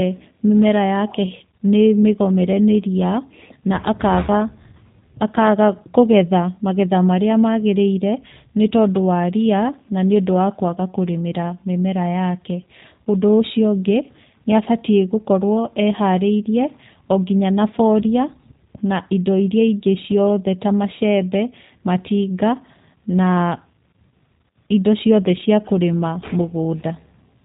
atĩ mĩmera yake nĩ mĩgomere nĩ ria, na akaga kũgetha magetha marĩa magĩrĩire, nĩ tondũ wa ria na nĩ ũndũ wa kwaga kũrĩmĩra mĩmera yake. Ũndũ ũcio ũngĩ nĩ abatiĩ gũkorwo eharíĩrie o nginya na boria, na indo iria ingĩ ciothe ta macembe, matinga na indo ciothe cia kũrĩma mũgũnda.